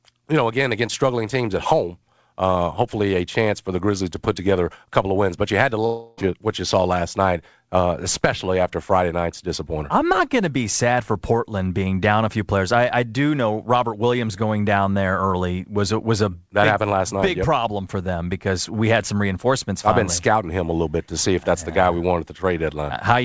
you know, again, against struggling teams at home, uh, hopefully a chance for the Grizzlies to put together a couple of wins. But you had to like you what you saw last night, uh, especially after Friday night's disappointment. I'm not going to be sad for Portland being down a few players. I, I do know Robert Williams going down there early was a, was a that big, happened last night. Big yep. problem for them because we had some reinforcements. Finally. I've been scouting him a little bit to see if that's the guy we want at the trade deadline. How you